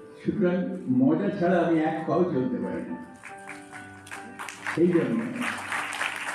সুতরাং মজা ছাড়া আমি এক পাও চলতে পারি না সেই জন্য